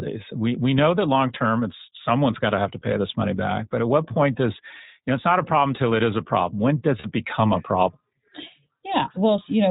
We we know that long term, it's someone's got to have to pay this money back. But at what point does you know it's not a problem till it is a problem. When does it become a problem? Yeah, well, you